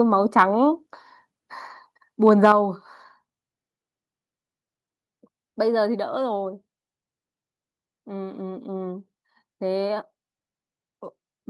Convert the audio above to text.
máu trắng buồn rầu bây giờ thì đỡ rồi ừ ừ ừ thế ừ,